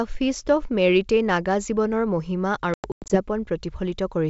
fist of মেৰিটে নাগা জীৱনৰ মহিমা আৰু উদযাপন প্ৰতিফলিত